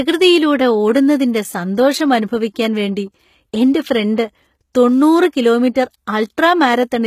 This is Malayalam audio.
പ്രകൃതിയിലൂടെ ഓടുന്നതിന്‍റെ സന്തോഷം അനുഭവിക്കാൻ വേണ്ടി എന്‍റെ ഫ്രണ്ട് തൊണ്ണൂറ് കിലോമീറ്റർ അൾട്രാ മാരത്തണിൽ